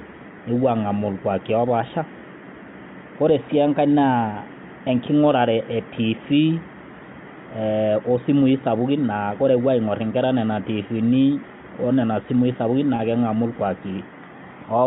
nepuo ang'amu irkuakin opasha. Ore sii enkai naa enking'urare ee tv, oo simui sapukini naa ore epuo aing'or inkera nena na tifuni oo nena simui sapukin, naa keng'amu irkuaki